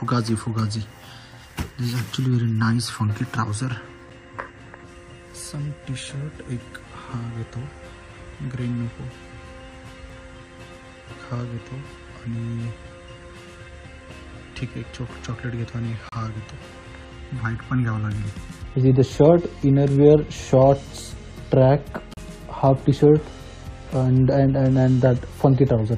फुगाजी फुगाजी this is actually very nice funky trouser some T shirt एक हा घेतो ग्रीन नको हा घेतो आणि ठीक आहे एक चॉक चॉकलेट घेतो आणि हा घेतो व्हाईट पण घ्यावं लागेल shirt innerwear shorts track half t-shirt and and and, and that funky trouser